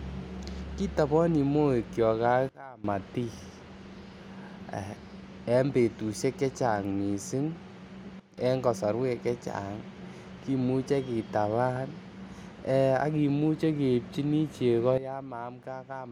Kitoboni moekyok ak kamatik en betushek chechang missing en kosorwek chechang kimuche kitaban ak kimuche keibjini chego yan maamge ak